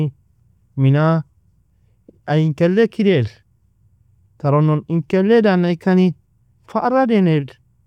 mina? Ay inkeleak idiar taronon inkelea dana ikani fa ara den il.